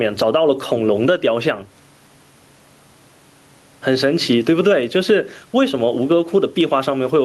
面找到了恐龙的雕像，很神奇，对不对？就是为什么吴哥窟的壁画上面会有